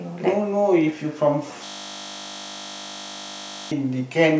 no no if you from eat the can